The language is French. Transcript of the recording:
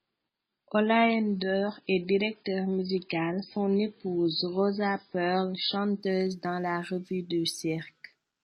Hollaender est directeur musical, son épouse Rosa Perl chanteuse dans la revue du cirque.